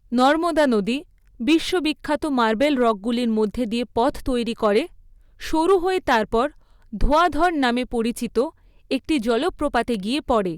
নর্মদা নদী, বিশ্ব বিখ্যাত মার্বেল রকগুলির মধ্য দিয়ে পথ তৈরি করে, সরু হয়ে তারপর ধোঁয়াধর নামে পরিচিত একটি জলপ্রপাতে গিয়ে পড়ে।